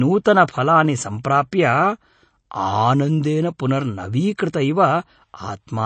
नूतनफलानि सम्प्राप्य आनन्देन पुनर्नवीकृत इव आत्मानम्